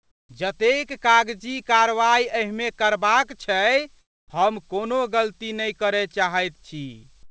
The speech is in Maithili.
जतेक कागजी कारवाई एहिमे करबाक छैक, हम कोनो गलती नहि करय चाहैत छी।